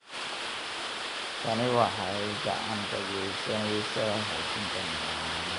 Tani waxay gacan ka geysaneysaa xoojinta nidaamyada.